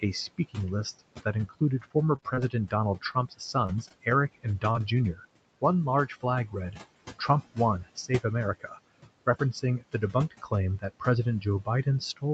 a speaking list that included former President Donald Trump's sons, Eric and Don Jr. One large flag read, Trump won, save America, referencing the debunked claim that President Joe Biden stole the